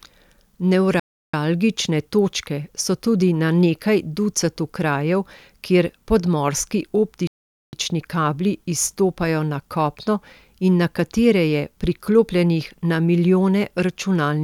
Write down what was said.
Nevralgične točke so tudi na nekaj ducatu krajev, kjer podmorski optični kabli izstopajo na kopno in na katere je priklopljenih na milijone računalnikov.